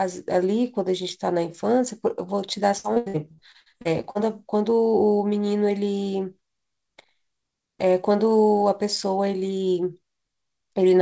as- ali, quando a gente está na infância, por- eu vou te dar só um exemplo. É, quando, a- quando o menino, ele é, quando a pessoa ele, ele